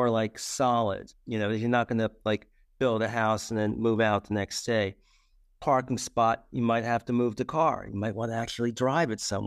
like solid. You know, you're not going to like build a house and then move out the next day. Parking spot, you might have to move the car. You might want to actually drive it somewhere.